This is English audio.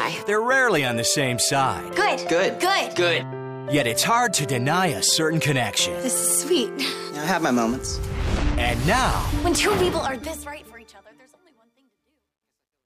They're rarely on the same side. Good. Good. Good. Good. Yet it's hard to deny a certain connection. This is sweet. I have my moments. And now. When two people are this right for each other, there's only one thing to do. Guess I feel the